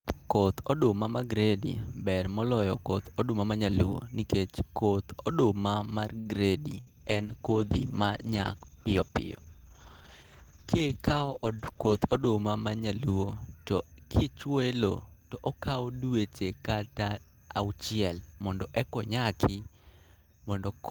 Koth oduma ma gredi ber moloyo koth oduma ma nyaluo, nikech koth oduma mar gredi en kodhi ma nyak piyo piyo. Kikao koth oduma ma nyaluo to kichwoye e lo to okao dweche kata auchiel mondo e konyaki. Mondo